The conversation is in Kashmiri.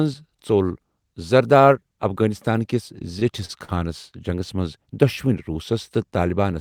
منٛز ژوٚل زرداد افغانستان کِس زیٖٹِھس خانہٕ جنگس منٛز دۄشوٕنۍ روسس تہٕ طالِبانن